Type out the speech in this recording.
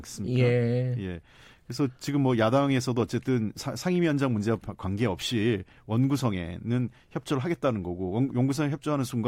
않습니까? 겠 예. 예. 그래서 지금 뭐 야당에서도 어쨌든 상임위원장 문제와 관계없이 원구성에는 협조를 하겠다는 거고 원, 원구성에 협조하는 순간